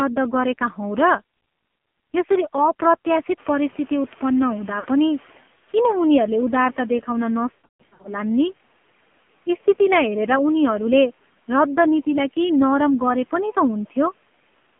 रद्द गरेका हौँ र? यसरी अप्रत्याशित परिस्थिति उत्पन्न हुँदा पनि किन उनीहरूले उदारता देखाउन नसकेका होलान् नि? स्थितिलाई हेरेर उनीहरूले रद्द नीतिलाई केही नरम गरे पनि त हुन्थ्यो।